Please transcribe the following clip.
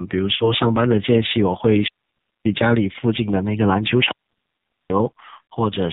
比如说上班的间隙，我会家里附近的那个篮球球，或者